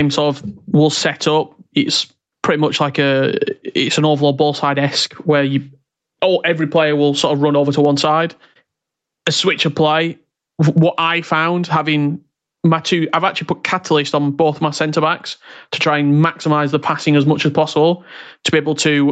sort of will set up, it's pretty much like a it's an overall ball side esque where you oh every player will sort of run over to one side. A switch of play. What I found having my two, I've actually put catalyst on both my centre backs to try and maximize the passing as much as possible to be able to